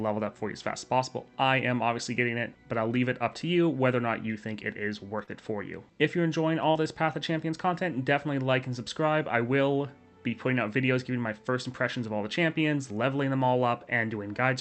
leveled up for you as fast as possible, I am obviously getting it, but I'll leave it up to you whether or not you think it is worth it for you. If you're enjoying all this Path of Champions content, definitely like and subscribe. I will be putting out videos giving my first impressions of all the champions, leveling them all up, and doing guides